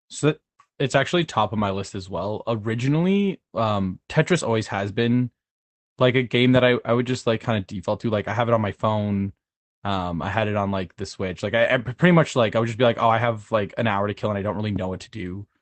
So it's actually top of my list as well. Originally, um, Tetris always has been like a game that I, I would just like kind of default to. Like I have it on my phone. Um, I had it on like the Switch. Like I, I pretty much like I would just be like, oh, I have like an hour to kill and I don't really know what to do.